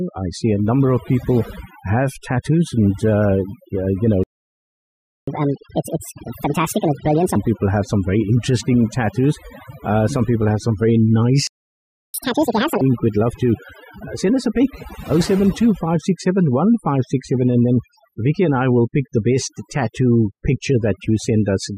I see a number of people have tattoos, and uh, uh, you know, um, it's it's fantastic and it's brilliant. Some people have some very interesting tattoos. Uh, some people have some very nice tattoos. If you have some ink, we'd love to uh, send us a pic 072 and then Vicky and I will pick the best tattoo picture that you send us